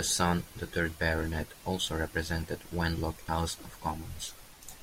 son, the third Baronet, also represented Wenlock House of Commons.